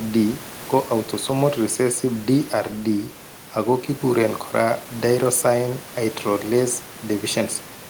ko autosomol recessive DRD ago kiguren kora tyrosine hydroxylase deficiency